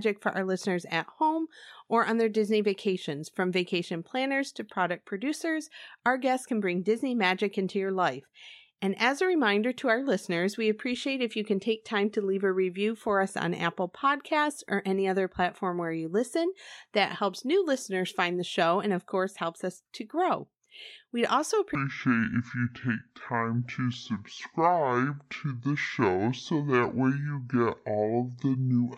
for our listeners at home or on their Disney vacations. From vacation planners to product producers, our guests can bring Disney magic into your life. And as a reminder to our listeners, we appreciate if you can take time to leave a review for us on Apple Podcasts or any other platform where you listen. That helps new listeners find the show and, of course, helps us to grow. We'd also appreciate if you take time to subscribe to the show so that way you get all of the new